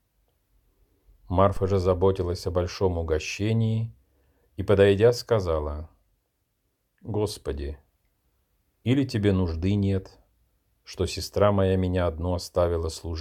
Марфа же заботилась о большом угощении и, подойдя, сказала, «Господи, или тебе нужды нет, что сестра моя меня одну оставила служить?